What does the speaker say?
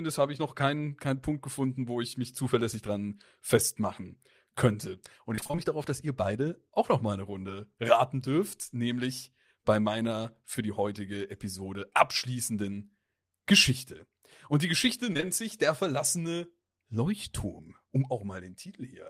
habe ich noch keinen, keinen Punkt gefunden, wo ich mich zuverlässig dran festmachen könnte. Und ich freue mich darauf, dass ihr beide auch noch mal eine Runde raten dürft, nämlich bei meiner für die heutige Episode abschließenden Geschichte. Und die Geschichte nennt sich Der verlassene Leuchtturm, um auch mal den Titel hier